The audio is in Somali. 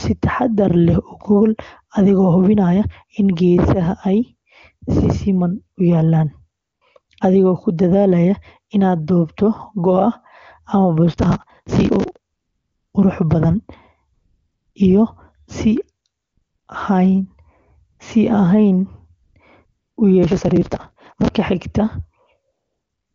si taxaddar leh u gogol adigoo hubinaya in geesaha ay si siman u yaalliin, adigoo ku dadaalaya in aad duubto go’ ama bustaha si uu qurux iyo is hayn u yeesho sariirta; marka xigta,